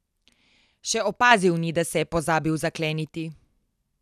Še opazil ni, da se je pozabil zakleniti.